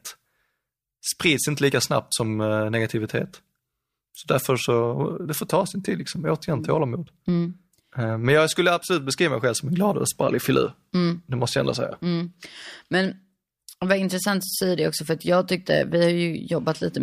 sprids inte lika snabbt som eh, negativitet. Så därför så, det får ta sin tid liksom, återigen mm. tålamod. Mm. Eh, men jag skulle absolut beskriva mig själv som en glad och sprallig filur. Mm. Det måste jag ändå säga. Mm. Men vad intressant att säga det också, för att jag tyckte, vi har ju jobbat lite